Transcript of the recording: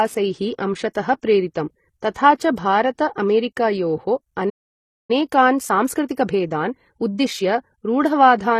प्रवासैः अंशतः प्रेरितम्, तथा च भारत अमेरिकयोः अनेकान् सांस्कृतिकभेदान् उद्दिश्य रूढवादानां